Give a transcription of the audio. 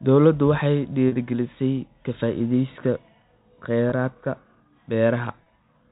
Dawladdu waxay dhiirigelinaysaa ka faa'iidaysiga kheyraadka beeraha.